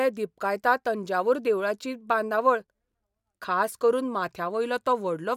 दिपकायता तंजावूर देवळाची बांदावळ, खास करून माथ्यावयलो तो व्हडलो